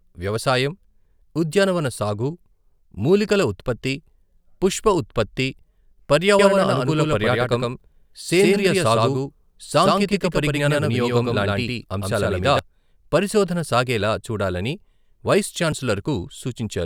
వ్యవసాయం, ఉద్యానవన సాగు, మూలికల ఉత్పత్తి, పుష్ప ఉత్పత్తి, పర్యావరణ అనుకూల పర్యాటకం, సేంద్రియ సాగు, సాంకేతిక పరిజ్ఞాన వినియోగం లాంటి అంశాలమీద పరిశోధన సాగేలా చూడాలని వైస్ ఛాన్సలర్కు సూచించారు.